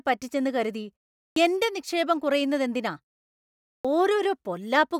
പറ്റിച്ചെന്ന് കരുതി എൻ്റെ നിക്ഷേപം കുറയുന്നതെന്തിനാ! ഓരോരോ പൊല്ലാപ്പുകൾ!